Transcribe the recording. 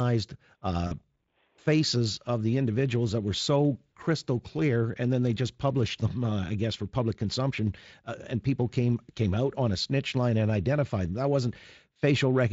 uh, faces of the individuals that were so crystal clear, and then they just published them, uh, I guess, for public consumption. Uh, and people came came out on a snitch line and identified them. That wasn't facial